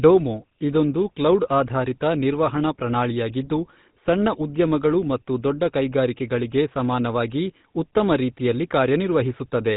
ಡೋಮೋ, ಇದೊಂದು ಕ್ಲೌಡ್ ಆಧಾರಿತ ನಿರ್ವಹಣಾ ಪ್ರಣಾಲಿಯಾಗಿದ್ದು, ಸಣ್ಣ ಉದ್ಯಮಗಳು ಮತ್ತು ದೊಡ್ಡ ಕೈಗಾರಿಕೆಗಳಿಗೆ ಸಮಾನವಾಗಿ ಉತ್ತಮ ರೀತಿಯಲ್ಲಿ ಕಾರ್ಯನಿರ್ವಹಿಸುತ್ತದೆ.